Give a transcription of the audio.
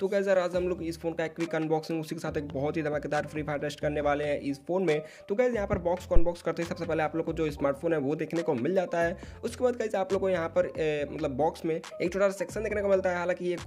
तो गैज यार आज हम लोग इस फोन का एक क्विक अनबॉक्सिंग उसी के साथ एक बहुत ही धमाकेदार फ्री फायर टेस्ट करने वाले हैं इस फोन में तो गैज यहाँ पर बॉक्स को अनबॉक्स करते हैं सबसे पहले आप लोग को जो स्मार्टफोन है वो देखने को मिल जाता है उसके बाद कैसे आप लोग को यहाँ पर ए, मतलब बॉक्स में एक छोटा सा सेक्शन देखने को मिलता है हालांकि ये